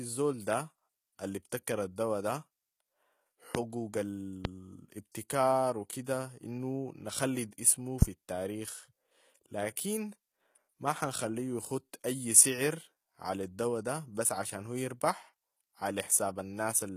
الزول ده الابتكر الدواء ده حقوق الابتكار وكده، انو نخلد اسمه في التاريخ، لكن ما حنخليه يخت اي سعر على الدوة ده بس عشان هو يربح على حساب الناس